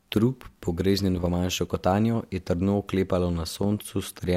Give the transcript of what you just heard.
Trup, pogreznjen v manjšo kotanjo, je trdno oklepalo na soncu strjeno